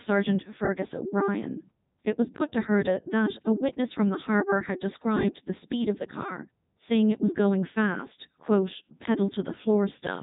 Sergeant Fergus O'Brien. It was put to Herda that a witness from the harbour had described the speed of the car, saying it was going fast, quote, pedal to the floor stuff.